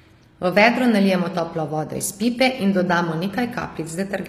V vedro nalijemo toplo vodo iz pipe in dodamo nekaj kapljic